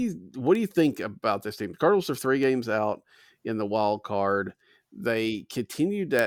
you what do you think about this team? The Cardinals are three games out in the wild card. They continued that